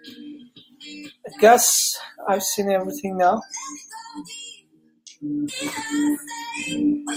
I guess I've seen everything now.